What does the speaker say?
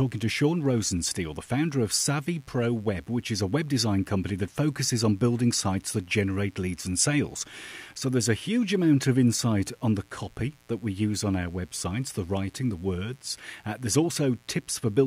talking to Sean Rosensteel, the founder of Savvy Pro Web, which is a web design company that focuses on building sites that generate leads and sales. So there's a huge amount of insight on the copy that we use on our websites, the writing, the words. Uh, there's also tips for